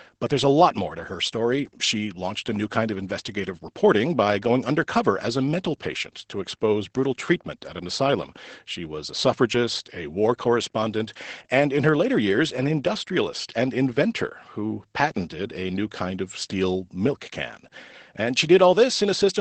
But there's a lot more to her story. She launched a new kind of investigative reporting by going undercover as a mental patient to expose brutal treatment at an asylum. She was a suffragist, a war correspondent, and in her later years, an industrialist and inventor who patented a new kind of steel milk can. And she did all this in a system